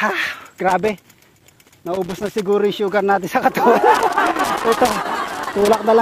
ha, ah, grabe. Naubos na siguro yung sugar natin sa katawan. Ito, tulak na lang